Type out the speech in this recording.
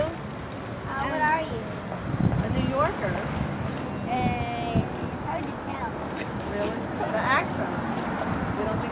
Uh, what are you? A New Yorker. Hey, uh, it's hard to tell. Really? The accent. You don't think